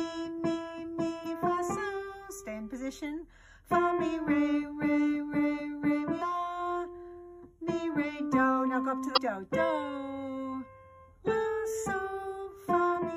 mi, mi, mi, fa, so. Stay in position. Fa, mi, re, re, re, re, mi, fa, mi, re, do. Now go up to do. Do, la, so.